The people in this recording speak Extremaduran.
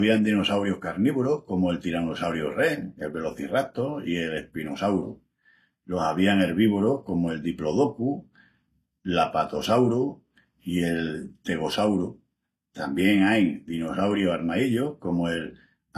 avían dinossaurius carnívorus, comu'l Tyrannosaurius Rex, el Velociraptor i el Spinosaurus, los avían ervívorus comu'l Diplodocus, l'Apatosaurus i el Stegosaurus. Tamién ain dinossaurius armaíllus comu'l